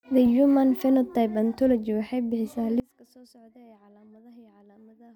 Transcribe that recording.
The Human Phenotype Ontology waxay bixisaa